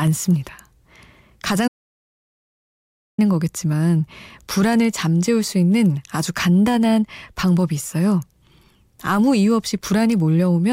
많습니다. 가장 거겠지만, 불안을 잠재울 수 있는 아주 간단한 방법이 있어요. 아무 이유 없이 불안이 몰려오면